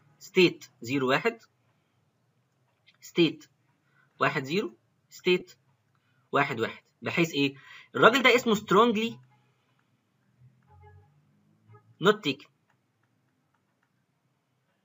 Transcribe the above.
ستيت 0 1 ستيت 1 0 ستيت 1 1 بحيث ايه الراجل ده اسمه strongly not taken